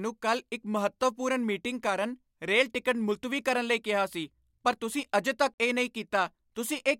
ਕੱਲ੍ਹ ਇੱਕ ਮਹੱਤਵਪੂਰਨ ਮੀਟਿੰਗ ਕਾਰਨ ਰੇਲ ਟਿਕਟ ਮੁਲਤਵੀ ਕਰਨ ਲਈ ਕਿਹਾ ਸੀ ਪਰ ਤੁਸੀਂ ਅਜੇ ਤੱਕ ਇਹ ਨਹੀਂ ਕੀਤਾ, ਤੁਸੀਂ ਇਹ